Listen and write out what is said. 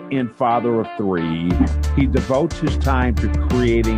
and father of three, he devotes his time to creating